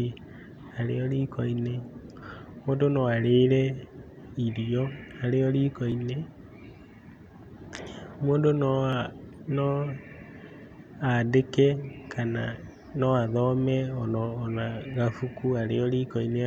arĩo riiko-inĩ, mũndũ noarĩre irio arĩo riiko-inĩ, mũndũ noa no andĩke kana noathome ono ona gabuku arĩo riiko-inĩ